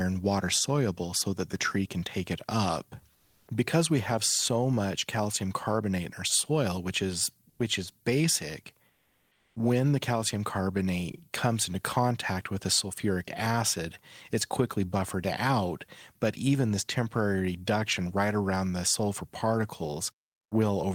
water soluble so that the tree can take it up. Because we have so much calcium carbonate in our soil, which is which is basic, when the calcium carbonate comes into contact with the sulfuric acid, it's quickly buffered out. But even this temporary reduction right around the sulfur particles will over